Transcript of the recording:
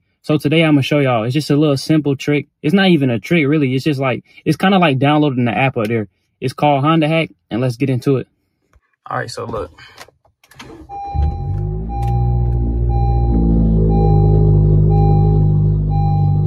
So today I'm gonna show y'all, it's just a little simple trick. It's not even a trick really, it's just like, it's kind of like downloading the app up there. It's called Honda Hack, and let's get into it. All right, so look.